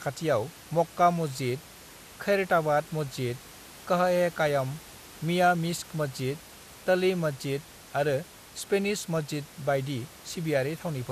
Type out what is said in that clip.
साखाथियाव मक्का मस्जिद, खैरताबाद मस्जिद, कह-ए-कायम, मियां मिश्क मस्जिद, टली मस्जिद आरो स्पेनिश मस्जिद बायदि सिबियारि थावनिफोर